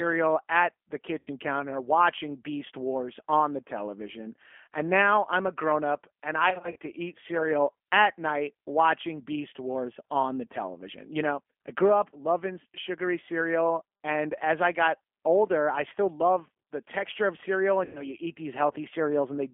cereal at the kitchen counter, watching Beast Wars on the television. And now I'm a grown up and I like to eat cereal at night watching Beast Wars on the television. You know, I grew up loving sugary cereal. And as I got older, I still love the texture of cereal and you eat these healthy cereals and they